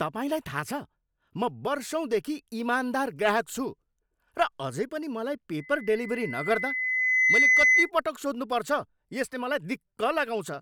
तपाईँलाई थाह छ, म वर्षौँदेखि ईमानदार ग्राहक छु, र अझै पनि मलाई पेपर डेलिभरी नगर्दा मैले कत्ति पटक सोध्नुपर्छ यसले मलाई दिक्क लगाउँछ।